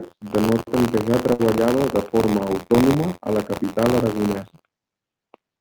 denoten que ja treballava de forma autònoma a la capital aragonesa.